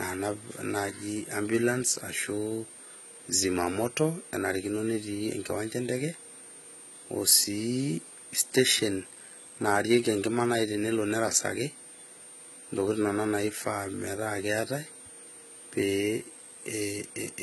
nanap naji ambulance ashu zima moto enarikino netii enkiwanja enteke osii station narieki enkima naaji tenelo nerasaki ntokitin inonok naifaa metaa keetae pee eeh